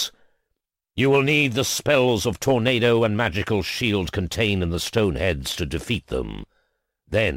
You will need the spells of Tornado and Magical Shield contained in the stone heads to defeat them. Then,